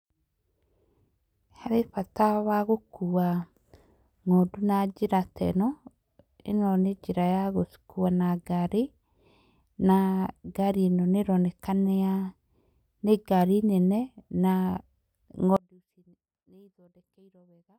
Harĩ bata wa gũkua ng'ondu na njĩra ta ĩno. ĩno nĩ njĩra ya gũcikua na ngari na ngari ĩno nĩ ĩroneka nĩ ngari nene na ng'ondu